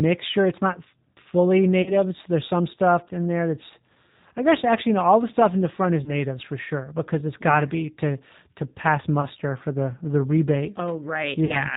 mixture. It's not fully natives. There's some stuff in there that's, I guess actually, you know, all the stuff in the front is natives for sure because it's got to be to to pass muster for the the rebate. Oh right, yeah.